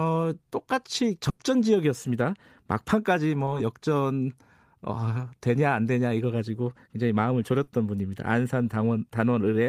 어, 똑같이 접전 지역이었습니다. 막판까지 뭐 역전 어, 되냐 안 되냐 이거 가지고 굉장히 마음을 졸였던 분입니다. 안산 당원 단원 의